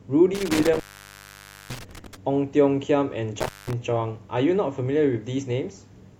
Rudy Ong Tiong Khiam and Justin Zhuang are you not familiar with these names